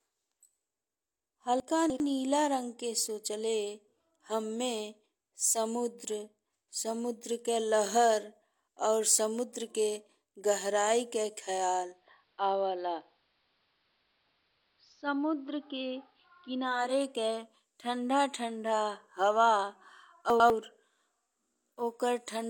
हल्का नीला रंग के सोचले हम्मे समुंद्र, समुंद्र के लहर और समुंद्र के गहराई के खयाल आवेला। समुंद्र के किनारे के ठंडा ठंडा हवा और ओकर ठंडा